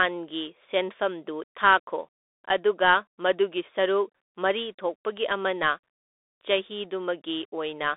ꯁꯦꯟꯐꯝꯗꯨ ꯊꯥꯈꯣ, ꯑꯗꯨꯒ ꯃꯗꯨꯒꯤ ꯁꯔꯨꯛ ꯃꯔꯤ ꯊꯣꯛꯄꯒꯤ ꯑꯃꯅ ꯆꯍꯤꯗꯨꯃꯒꯤ ꯑꯣꯏꯅ